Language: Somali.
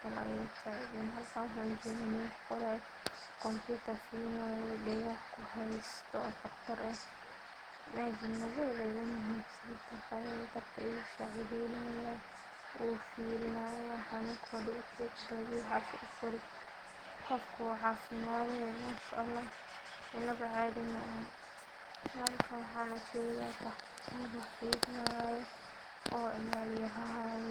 halkan waxaan ujadah computer dagaha ku hastoh taqtar ah aad aya ogu muhiim saantahay taqtarinta u firinaya marku ka bacdi qofka u cafimaday mashallah inba cadi mahan halkan waxan ujadah taqtar firinayo ilma yar hayo.